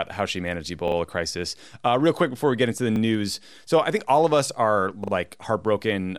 how she managed Ebola crisis. Uh, real quick before we get into the news, so I think all of us are like heartbroken